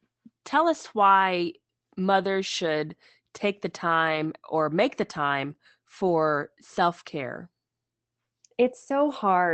tell us why mothers should take the time or make the time for self care. It's so hard